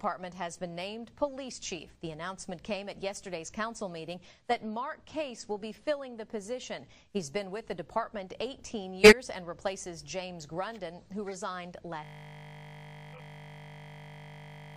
Department has been named police chief. The announcement came at yesterday's council meeting that Mark Case will be filling the position. He's been with the department 18 years and replaces James Grunden, who resigned last replaced